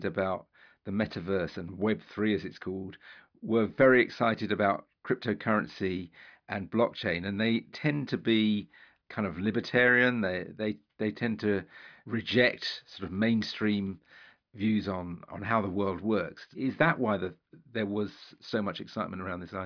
about the metaverse and Web3 as it's called were very excited about cryptocurrency and blockchain and they tend to be kind of libertarian they they they tend to reject sort of mainstream views on on how the world works. Is that why the, there was so much excitement around this